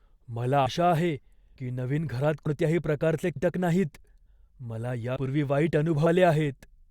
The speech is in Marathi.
"मला आशा आहे की नवीन घरात कोणत्याही प्रकारचे कीटक नाहीत, मला यापूर्वी वाईट अनुभव आले आहेत."